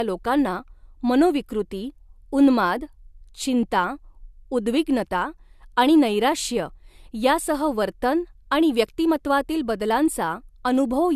लोकांना मनोविकृती, उन्माद, चिंता, उद्विग्नता आणि नैराश्य यासह वर्तन आणि व्यक्तिमत्त्वातील बदलांचा अनुभव